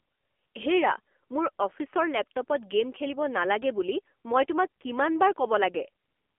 হেৰা, মোৰ অফিচৰ লেপটপত গে'ম খেলিব নালাগে বুলি মই তোমাক কিমানবাৰ ক'ব লাগে?